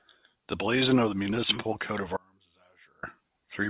The blazon of the municipal coat of three